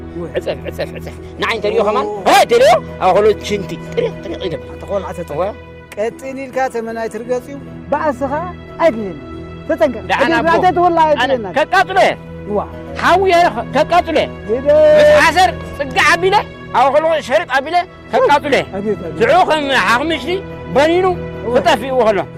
عصف عصف عصف نعين تريو كمان ها تريو اخذ شنتي تري تري إيه تري تقول عتتوا قطيني الكاته من اي ترقصيو بعسخه ادني تتنقل دعنا بعتت والله انا كقطله حاوي كقاتله عسر صقع عبيله أو خلو شرط عبيله كقاتله تعوخم عقمشلي بنينو خطفي وخلو